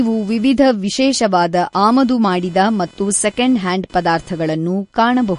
ವಿವಿಧ ವಿಶೇಷವಾದ ಆಮದು ಮಾಡಿದ ಮತ್ತು ಸೆಕೆಂಡ್ ಹ್ಯಾಂಡ್ ಪದಾರ್ಥಗಳನ್ನು ಕಾಣಬಹುದು.